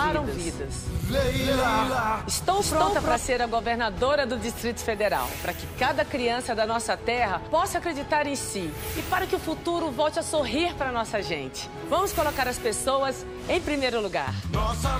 vidas. Leila. Estou pronta para ser a governadora do Distrito Federal, para que cada criança da nossa terra possa acreditar em si e para que o futuro volte a sorrir para nossa gente. Vamos colocar as pessoas em primeiro lugar. Nossa